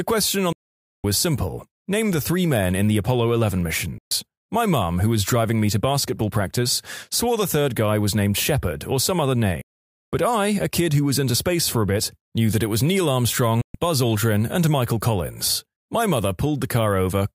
question on was simple Name the three men in the Apollo 11 missions. My mum, who was driving me to basketball practice, swore the third guy was named Shepard or some other name. But I, a kid who was into space for a bit, knew that it was Neil Armstrong, Buzz Aldrin, and Michael Collins. My mother pulled the car over,